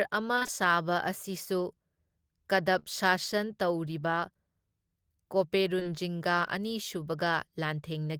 ꯑꯃ ꯁꯕ ꯑꯁꯤꯁꯨ ꯀꯗꯚ ꯁꯥꯁꯟ ꯇꯧꯔꯤꯕ ꯀꯣꯞꯄꯦꯔꯨꯟꯖꯤꯡꯒ ꯑꯅꯤꯁꯨꯕꯒ ꯂꯥꯟꯊꯦꯡꯅꯈꯤ꯫